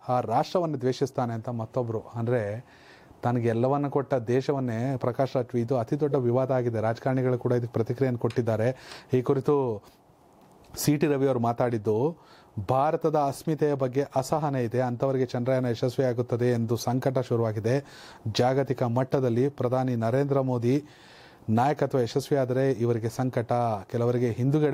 ಆ ರಾಷ್ಟ್ರವನ್ನು ದ್ವೇಷಿಸ್ತಾನೆ ಅಂತ ಮತ್ತೊಬ್ಬರು ಅಂದರೆ ತನಗೆ ಎಲ್ಲವನ್ನು ಕೊಟ್ಟ ದೇಶವನ್ನೇ ಪ್ರಕಾಶ್ ರಾಜ್ ಇದು ಅತಿ ದೊಡ್ಡ ವಿವಾದ ಆಗಿದೆ ರಾಜಕಾರಣಿಗಳು ಕೂಡ ಇದಕ್ಕೆ ಪ್ರತಿಕ್ರಿಯೆಯನ್ನು ಕೊಟ್ಟಿದ್ದಾರೆ ಈ ಕುರಿತು ಸಿ ಟಿ ರವಿ ಅವರು ಮಾತಾಡಿದ್ದು ಭಾರತದ ಅಸ್ಮಿತೆಯ ಬಗ್ಗೆ ಅಸಹನೆ ಇದೆ ಅಂಥವರಿಗೆ ಚಂದ್ರಯಾನ ಯಶಸ್ವಿಯಾಗುತ್ತದೆ ಎಂದು ಸಂಕಟ ಶುರುವಾಗಿದೆ ಜಾಗತಿಕ ಮಟ್ಟದಲ್ಲಿ ಪ್ರಧಾನಿ ನರೇಂದ್ರ ಮೋದಿ ನಾಯಕತ್ವ ಯಶಸ್ವಿಯಾದರೆ ಇವರಿಗೆ ಸಂಕಟ ಕೆಲವರಿಗೆ ಹಿಂದುಗಡೆ